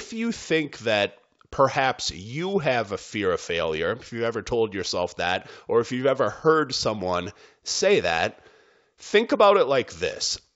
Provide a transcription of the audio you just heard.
you think that perhaps you have a fear of failure, if you've ever told yourself that, or if you've ever heard someone say that, think about it like this